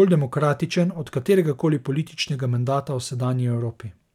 bolj demokratičen od kateregakoli političnega mandata v sedanji Evropi.